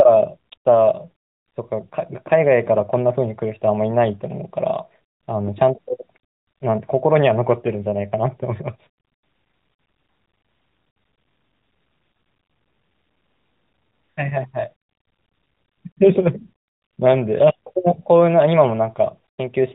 ら来たとか、か、海外からこんな風に来る人はあんまりいないと思うから、あの、ちゃんと、なんて心には残ってるんじゃないかなって思います。はいはいはい。なんで、あ、こういうな、今もなんか、研究